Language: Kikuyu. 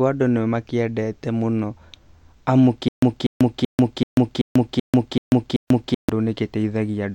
andũ nĩ makĩendete mũno amũ kĩ nĩ gĩteithagia andũ